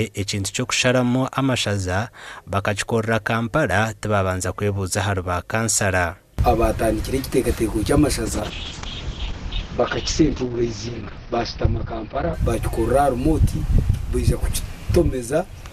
ikintu cyo ky'okusharamu amashaza bakakikorera kampala tubabanza kwebuuza aha rwa kansara abatandikira igitegatego cy'amashaza bakakisentururizinga bashita amakampara bakikora rumoti bwija kukitomeza